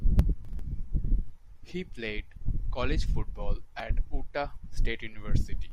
He played college football at Utah State University.